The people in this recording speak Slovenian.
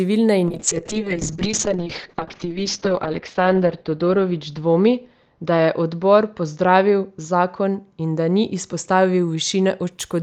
Civilne iniciative izbrisanih aktivistov Aleksandar Todorović dvomi, da je odbor pozdravil zakon in da ni izpostavil višine odškodnin.